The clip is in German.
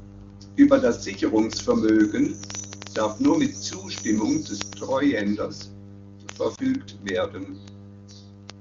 Über das Sicherungsvermögen darf nur mit Zustimmung des Treuhänders verfügt werden.